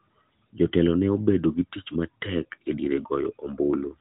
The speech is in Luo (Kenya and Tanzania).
Jotelo ne obedo gi tich matek e diere goyo ombulu.